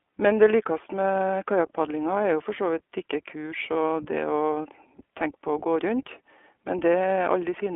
Men det likast med kajakkpadlinga er jo forsåvidt ikke kurs og det å t tenke på å gå rundt, men det er alle de fine